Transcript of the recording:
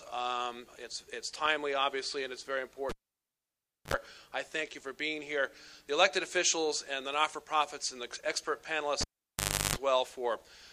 Um, it's it's timely, obviously, and it's very important I thank you for being here. The elected officials and the not-for-profits and the expert panelists, well for